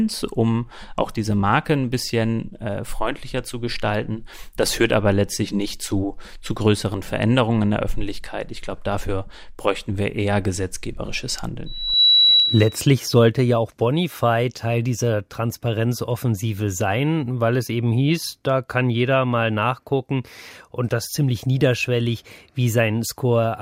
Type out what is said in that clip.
um auch diese Marke ein bisschen äh, freundlicher zu gestalten. Das führt aber letztlich nicht zu, zu größeren Veränderungen Aufklärung in der Öffentlichkeit. Ich glaube, dafür bräuchten wir eher gesetzgeberisches Handeln. Letztlich sollte ja auch Bonify Teil dieser Transparenzoffensive sein, weil es eben hieß, da kann jeder mal nachgucken und das ziemlich niederschwellig, wie sein Score